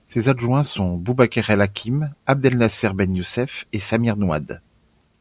Ses adjoints sont Boubaker El Hakim, Abdelnasser Benyoucef et Samir Nouad.